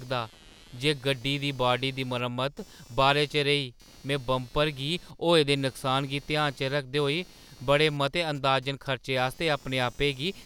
सकदा जे गड्डी दी बाडी दी मरम्मत बारे च रेही! में बंपर गी होए दे नुकसान गी ध्याना च रखदे होई बड़े मते अंदाजन खर्चे आस्तै अपने आपै गी